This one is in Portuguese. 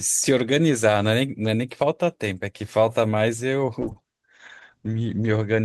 se organizar. Não é nem, não é nem que falta tempo, é que falta mais eu. me, me organizar